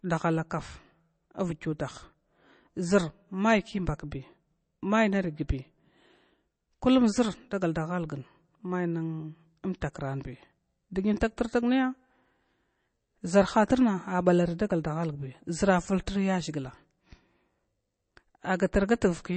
da hala kaf vigya udgudah ʒrmai kibakbi mai nirgbi, kulumʒr dagal da halg mai mmtakranbi dgi intagtr tagnaya ʒarghatrna abalarbi dagal da halba ʒra avitr yaʒhigi a gata gatg vak